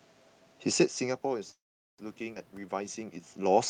he said Singapore is looking at revising its laws